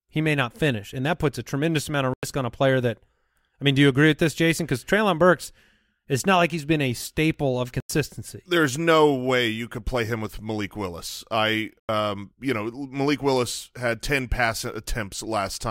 he may not finish, and that puts a tremendous amount of risk on a player that. I mean, do you agree with this, Jason? Because Treylon Burks it's not like he's been a staple of consistency. There's no way you could play him with Malik Willis. I, um, you know, Malik Willis had ten pass attempts last